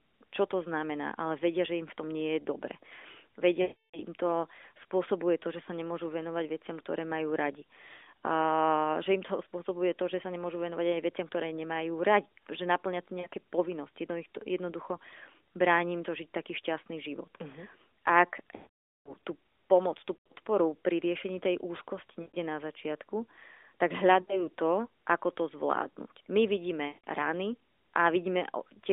čo to znamená, ale vedia, že im v tom nie je dobre. Vedia, im to spôsobuje to, že sa nemôžu venovať veciam, ktoré majú radi a že im to spôsobuje to, že sa nemôžu venovať aj veciam, ktoré nemajú rať že naplňať si nejaké povinnosti. Jedno ich to, jednoducho bráni im to žiť taký šťastný život. Uh-huh. Ak tú pomoc, tú podporu pri riešení tej úzkosti niekde na začiatku, tak hľadajú to, ako to zvládnuť. My vidíme rany a vidíme